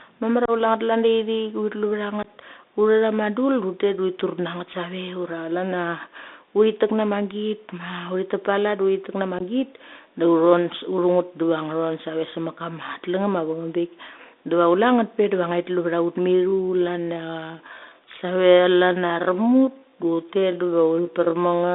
Mamar a chule nget klan da thik da uthi tlu va nget. Uthet ama dul de ut tet da uthi tur nget save ura chlan na uthi tek nama git ma uthom uthu nget diava nghton save se mek kama telengnem a vem bik. Diva chule nget pe diva ngthi tul va ut. Mithu chlan cha save chton cha arem ut de ut tet diva uthi per manget